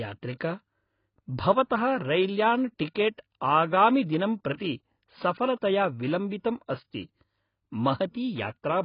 प्रिययात्रिक, भवतः रैल्यानटिकेट् आगामिदिनं प्रति सफलतया विलम्बितम् अस्ति, महती यात्रा